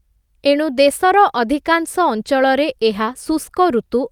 ଏଣୁ ଦେଶର ଅଧିକାଂଶ ଅଞ୍ଚଳରେ ଏହା ଶୁଷ୍କଋତୁ